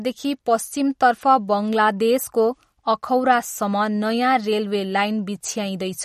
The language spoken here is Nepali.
पश्चिमतर्फ बङ्गलादेशको अखौरासम्म नयाँ रेलवे लाइन बिछ्याइँदैछ।